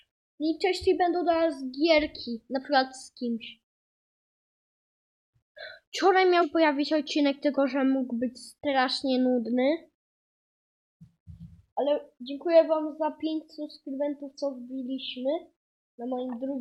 Najczęściej będą teraz gierki, na przykład z kimś. Wczoraj miał się pojawić odcinek tego, że mógł być strasznie nudny. Ale dziękuję wam za 5 subskrybentów, co wbiliśmy na moim drugim